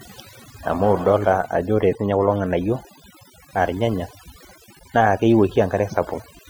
amu idolita ajo ore siininche kulo nganayio naa irnyanya naa keyieu oshi enkare sapuk